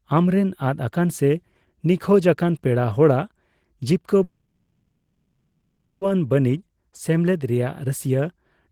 ᱟᱢᱨᱮᱱ ᱟᱫ ᱟᱠᱟᱱ ᱥᱮ ᱱᱤᱠᱷᱳᱡ ᱟᱠᱟᱱ ᱯᱮᱲᱟ ᱦᱚᱲᱟᱜ ᱡᱤᱯᱠᱟ ᱵᱩᱴᱟᱣᱟᱱ ᱵᱟᱹᱱᱤᱡᱽ ᱥᱮᱢᱞᱮᱫ ᱨᱮᱭᱟᱜ ᱨᱟᱹᱥᱤᱭᱟᱹ